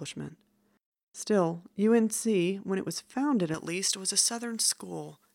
establishment. Still, UNC, when it was founded at least, was a Southern school,